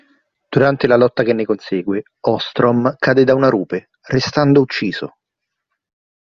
Durante la lotta che ne consegue, Ostrom cade da una rupe, restando ucciso.